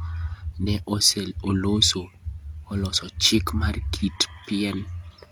ne oloso "chik mar kit